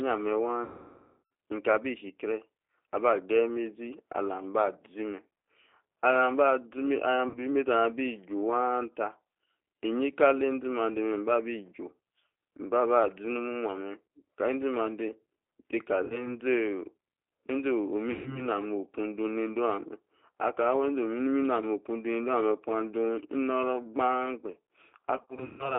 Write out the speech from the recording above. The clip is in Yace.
ame waa ta bi yegre aba ba ge̱yi mezi alami abazi me̱. kali enzi mande ba bi ju abazi nomomu ame, enzi mande de kali.